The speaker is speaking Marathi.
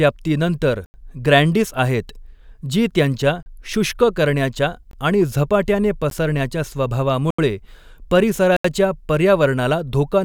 व्याप्तीनंतर ग्रँडिस आहेत, जी त्यांच्या शुष्क करण्याच्या आणि झपाट्याने पसरण्याच्या स्वभावामुळे परिसराच्या पर्यावरणाला धोका